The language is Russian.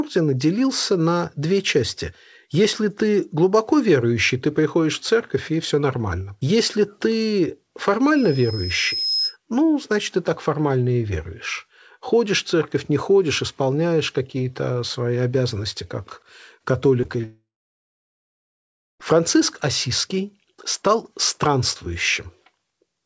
ордена делился на две части. Если ты глубоко верующий, ты приходишь в церковь, и все нормально. Если ты формально верующий, ну, значит, ты так формально и веруешь. Ходишь в церковь, не ходишь, исполняешь какие-то свои обязанности, как католик или Франциск Осиский стал странствующим